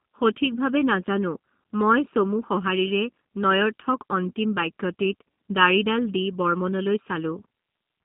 সঠিকভাৱে নাজানো মই চমু সঁহাৰিৰে নঞৰ্থক অন্তিম বাক্যটিত দাড়িডাল দি বৰ্মনলৈ চালোঁ